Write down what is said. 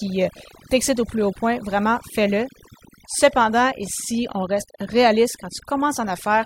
qui euh, t'excite au plus haut point, vraiment fais-le. Cependant, et si on reste réaliste, quand tu commences en affaires,